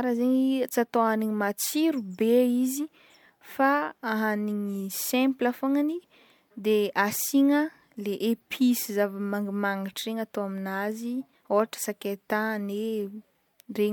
zegny tsy atao hagnigny matsiro be izy fa a hanigny simple fognany de asiagna le éspice zava-magimangnitry regny atao amin'azy ôhatra sakay tany e, ndregny